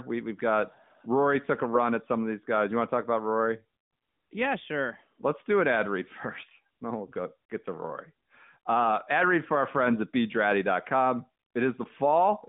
We, we've got Rory took a run at some of these guys. You want to talk about Rory? Yeah, sure. Let's do an ad read first. Then we'll go get to Rory. Uh, ad read for our friends at bdraddy.com. It is the fall.